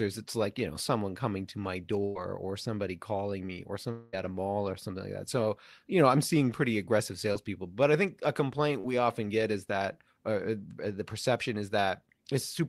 it's like you know someone coming to my door or somebody calling me or somebody at a mall or something like that so you know i'm seeing pretty aggressive salespeople but i think a complaint we often get is that uh, uh the perception is that it's